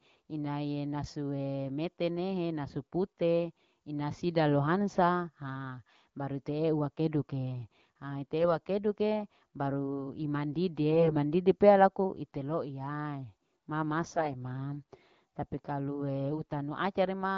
inae nasu mete nehe nasu pute ina sida lohansa haa baru ite eua keduke haa ite ua keduke baru imandidie mandidi pea laku ite loiyaa mamasa emam tapi kalu utanu acere ma